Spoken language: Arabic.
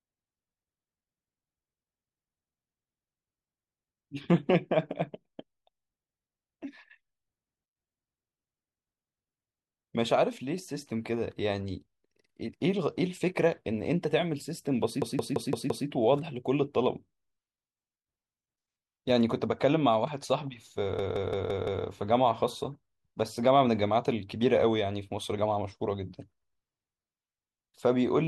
مش عارف ليه السيستم كده يعني إيه إيه الغ- إيه الفكرة إن أنت تعمل سيستم بسيط وواضح لكل الطلبة يعني كنت بتكلم مع واحد صاحبي في في جامعة خاصة بس جامعة من الجامعات الكبيرة قوي يعني في مصر جامعة مشهورة جدا فبيقول